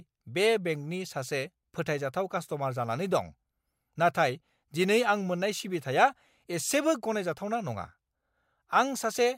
बे बेंकनि सासे फोथायजाथाव कास्टमार जानानै दं, नाथाय दिनै आं मोन्नाय सिबिथाया एसेबो गनायजाथावना नङा। आं सासे